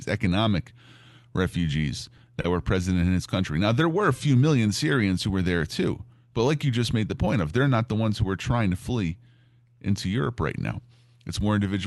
economic refugees that were present in his country. Now, there were a few million Syrians who were there too, but like you just made the point of, they're not the ones who are trying to flee into Europe right now. It's more individuals